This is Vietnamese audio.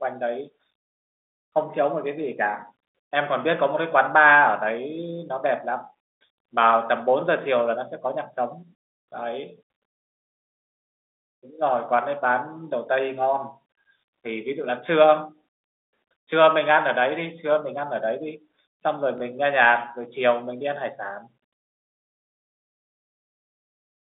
quanh đấy không thiếu một cái gì cả em còn biết có một cái quán bar ở đấy nó đẹp lắm vào tầm 4 giờ chiều là nó sẽ có nhạc sống đấy đúng rồi quán đấy bán đầu Tây ngon thì ví dụ là trưa trưa mình ăn ở đấy đi trưa mình ăn ở đấy đi xong rồi mình nghe nhạc rồi chiều mình đi ăn hải sản